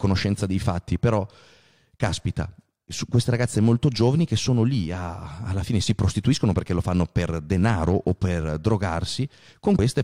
conoscenza dei fatti, però caspita, su queste ragazze molto giovani che sono lì, a, alla fine si prostituiscono perché lo fanno per denaro o per drogarsi, con queste